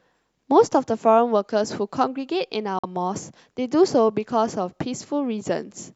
most of the foreign workers who congregate in our mouse they do so because of peaceful reasons